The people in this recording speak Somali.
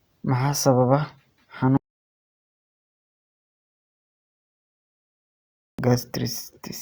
Maxaa sababa xanuunka gastritis'?